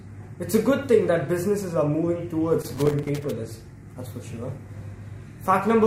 It's a good thing that businesses are moving towards going paperless, that's for sure. Fact number